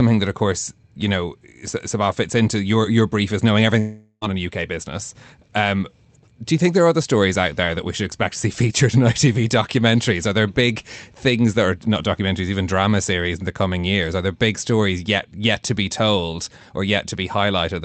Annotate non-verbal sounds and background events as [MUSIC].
something that, of course, you know, Sabah fits into your your brief is knowing everything on in UK business. Um, do you think there are other stories out there that we should expect to see [LAUGHS] featured in ITV documentaries? Are there big things that are not documentaries, even drama series in the coming years? Are there big stories yet yet to be told or yet to be highlighted